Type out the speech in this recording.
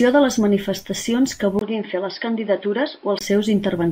de les manifestacions que vulguin fer les candidatures o els seus interventors.